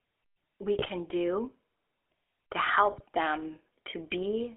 we can do to help them to be